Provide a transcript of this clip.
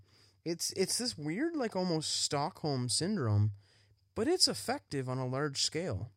It's it's this weird like almost Stockholm syndrome, but it's effective on a large scale.